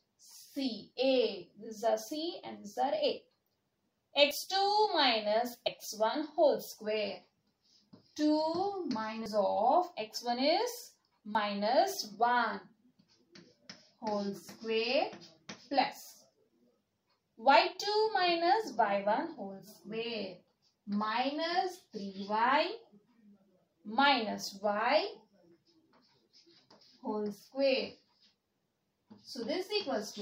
CA. These are C and these are A. x2 minus x1 whole square. 2 minus of x1 is minus 1 whole square plus y2 minus y1 whole square minus 3y minus y whole square. So this equals